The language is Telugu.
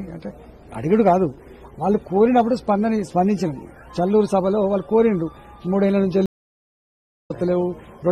అంటే అడిగడు కాదు వాళ్ళు కోరినప్పుడు స్పందని స్పందించిన చల్లూరు సభలో వాళ్ళు కోరిండు మూడేళ్ల నుంచి వెళ్ళి వస్తలేవు